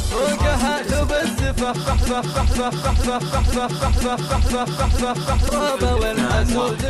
ركها شوف الزفة أحلى